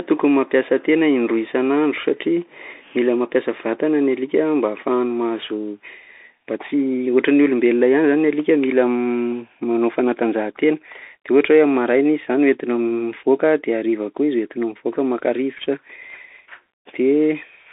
tokony mampiasa tena indroa isan'andro satria mila mampiasa vatana ny alika mba ahafahany mahazo mba tsy ohatran'ny olombelona ihany ny alika mila manao fanatanjahatena dia ohatra hoe: amin'ny maraina izy izany hoetina o mivoaka dia hariva koa izy hoetinao mivoaka maka rivotra, dia.